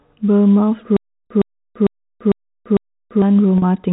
Bournemouth Jalan Rumah